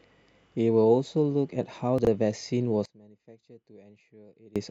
it will also look at how the vaccine was manufactured to ensure it is